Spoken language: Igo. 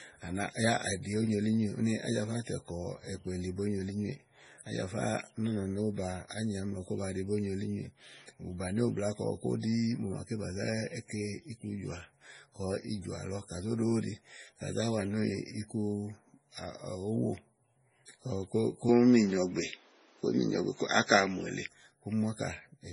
yá á ɖi ónyolínyoè úni ájafá tà kɔ ekpeli bónyolínyoèè. Àjafá ná nɔ ni ówó ba ányi àámi lɔ kóba ɖi bónyolínyoèè ù bàni ówò blàá kɔkóɖí mò màaké bà zé eke ikujɔ̀à, kɔ ìjɔ̀à lɔ kà zó ɖo ówo óɖi, kà zá wanìówò, ikuówò, kɔ kókó kó mì nyo ɔ̀gbè, kó mì nyo ɔ̀gbè, kó ákààmù èle, kó mu ákà